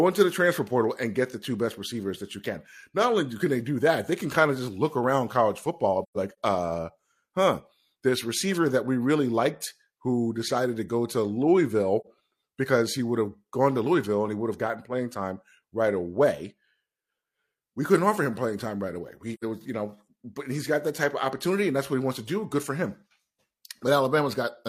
into the transfer portal and get the two best receivers that you can. Not only can they do that, they can kind of just look around college football and be like, uh, huh, this receiver that we really liked who decided to go to Louisville because he would have gone to Louisville and he would have gotten playing time right away. We couldn't offer him playing time right away. We, was, you know, but he's got that type of opportunity and that's what he wants to do. Good for him. But Alabama's got